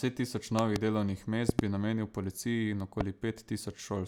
Deset tisoč novih delovnih mest bi namenil policiji in okoli pet tisoč